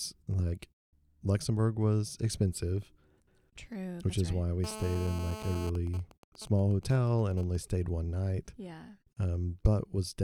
like Luxembourg was expensive. True. Which is right. why we stayed in like a really small hotel and only stayed one night. Yeah. Um, but was